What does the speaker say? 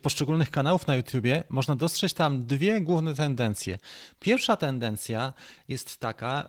poszczególnych kanałów na YouTube, można dostrzec tam dwie główne tendencje. Pierwsza tendencja jest taka,